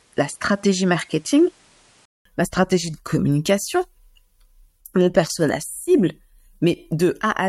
la stratégie marketing, ma stratégie de communication, le persona cible, mais de A à